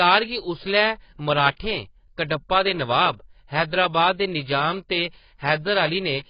कोलार गी उसलै मराठें, कडप्पा दे नवाब, हैदराबाद दे निजाम ते हैदर अली ने